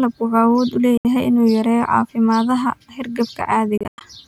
Malabku wuxuu awood u leeyahay inuu yareeyo calaamadaha hargabka caadiga ah.